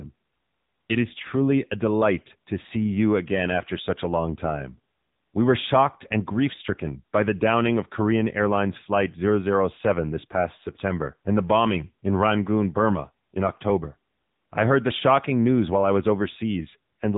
It is truly a delight to see you again after such a long time. We were shocked and grief stricken by the downing of Korean Airlines Flight 007 this past September and the bombing in Rangoon, Burma, in October. I heard the shocking news while I was overseas, and